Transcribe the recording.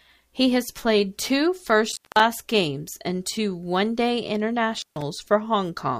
He has played two first-class games and two One Day Internationals for Hong Kong.